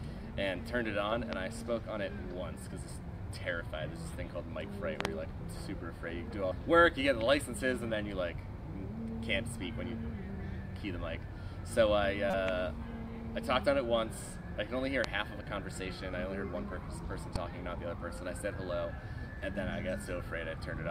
and turned it on and I spoke on it once because it's terrified. There's this thing called mic fright where you're like super afraid. You do all work, you get the licenses, and then you like can't speak when you key the mic. So I uh, I talked on it once. I could only hear half of a conversation. I only heard one per- person talking, not the other person. I said hello, and then I got so afraid I turned it